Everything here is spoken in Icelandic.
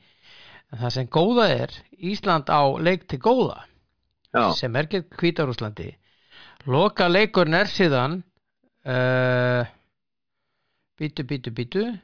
en það sem góða er Ísland á leik til góða Já. sem er ekki Kvítarúslandi loka leikur nærsiðan uh, eh, bítu, bítu, bítu